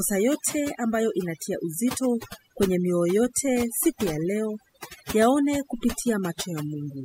yote ambayo inatia uzito kwenye mioyo yote siku ya leo yaone kupitia macho ya Mungu,